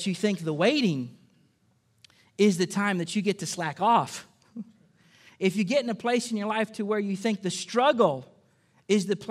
you think the waiting is the time that you get to slack off, if you get in a place in your life to where you think the struggle is the